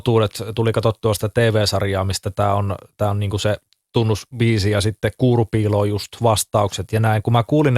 totuudet, tuli katsottua sitä TV-sarjaa, mistä tämä on, tää on niinku se tunnusbiisi ja sitten kuurupiilo just vastaukset ja näin. Kun mä kuulin